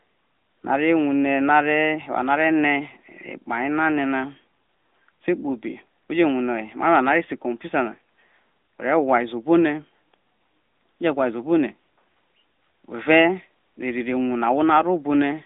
no are wune na ru ne, aware no are ne kpahe ema rie na. Me fe kpa obe wene eware no a re se ekomputa na, ore gwa ze obo ne, me je gwa ze obo ne me re re ye wune̱ ahwo no ero̱ obo ne